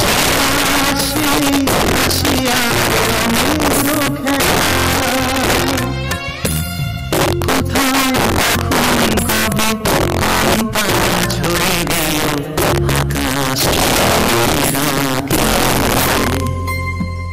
আছে হাসি আর রঙের খেলা কোথায় কখন কবে কোন তারা ঝরে গেল আকাশ কি মনে রাখে